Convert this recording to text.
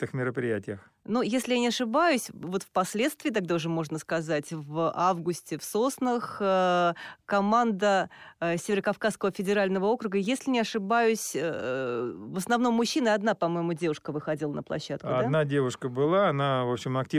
этих мероприятиях. Ну, если я не ошибаюсь, вот впоследствии, тогда уже можно сказать, в августе в Соснах э, команда э, Северокавказского федерального округа, если не ошибаюсь, э, в основном мужчины, одна, по-моему, девушка выходила на площадку, Одна да? девушка была, она, в общем, активно